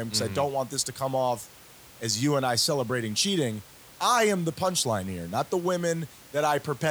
because mm. I don't want this to come off as you and I celebrating cheating. I am the punchline here, not the women that I